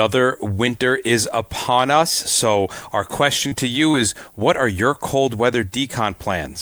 winter is upon us. So, our question to you is what are your cold weather decon plans?